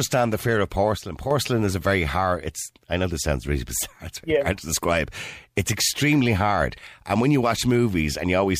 understand the fear of porcelain. Porcelain is a very hard. It's I know this sounds really bizarre. It's yeah. hard to describe. It's extremely hard. And when you watch movies and you always